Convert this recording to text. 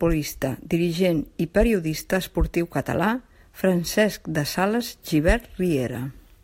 waterpolista, dirigent i periodista esportiu català Francesc de Sales Gibert Riera.